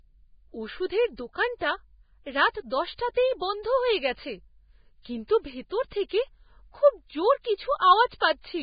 ওষুধের দোকানটা রাত দশ টাতেই বন্ধ হয়ে গেছে, কিন্তু ভেতর থেকে খুব জোর কিছু আওয়াজ পাচ্ছি।